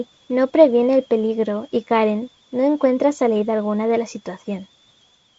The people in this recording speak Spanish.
no previene el peligro y Karen no encuentra salida alguna de la situación.